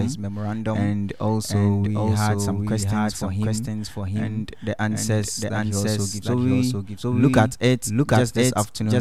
his memorandum. And also, we had some questions for him and the answers that he also gives. So, we look at it just